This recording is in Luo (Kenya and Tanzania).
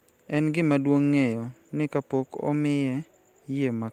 En gima duong� ng�eyo ni kapok omiye yie ma